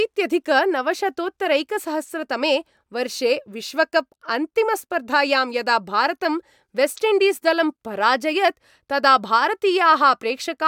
त्र्यशीत्यधिकनवशतोत्तरैकसहस्रतमे वर्षे विश्वकप् अन्तिमस्पर्धायां यदा भारतं वेस्ट् इण्डीस् दलं पराजयत तदा भारतीयाः प्रेक्षकाः